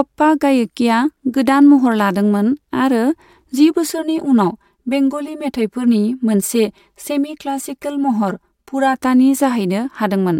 टप्पा गायकिया गोदान महर लादोंमोन आरो जि बोसोरनि उनाव बेंग'लि मेथायफोरनि मोनसे सेमि क्लासिकेल महर पुरातानि जाहैनो हादोंमोन।